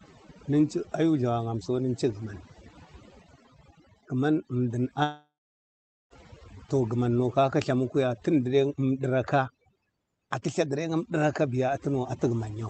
Ayu jlawagamso nunchu gəman gəman, əmdən to gəmanno kaka jlamu yauman, tən dəreŋ əmɗaraka, atəman atu gəman yau,